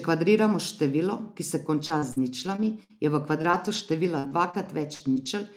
kvadriramo število, ki se konča z ničlami, je v kvadratu števila dvakrat več ničel